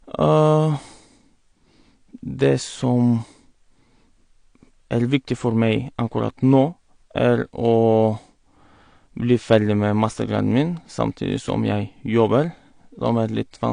Og det som er viktig for meg akkurat nå, er å bli ferdig med mastergraden min, samtidig som jeg jobber, som er litt